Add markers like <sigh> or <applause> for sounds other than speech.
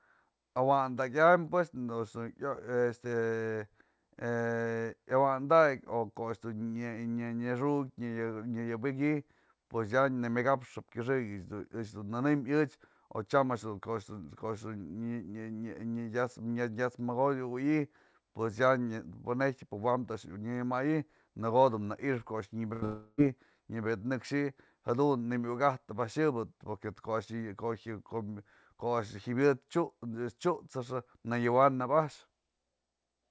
awandakyam pues, do a'ax dun este <hesitation> yawandakë, o ko'o a'ax dun nya- nyanaxuk nyanpëkyë pues ya nëmyëkapxëp këxëk ech dun ech dun nënëm o tyam a'ax dun nyatat'skë mëkowëyi, pues ya pëneyjtë pëwamtë a'ax du nya nëmayi'i në ko'o du na i'ixëp nya padupëkyë, nyëmët nëkxi'i jadun nëmyukëka'apëp a'ax yëbë, porque ko'o a'ax jyamyëd t'siutsëxë nënyawanap a'ax.